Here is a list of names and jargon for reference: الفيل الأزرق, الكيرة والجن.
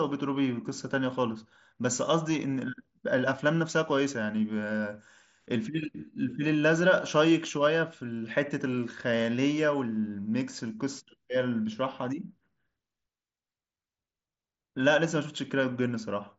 وبيتروبي في قصة تانية خالص بس قصدي إن ال- الأفلام نفسها كويسة يعني ب... الفيل الفيل الأزرق شيق شوية في حتة الخيالية والميكس القصة اللي بيشرحها دي لا لسه ما شفتش الكيرة والجن صراحة